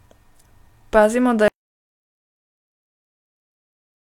Pazimo, da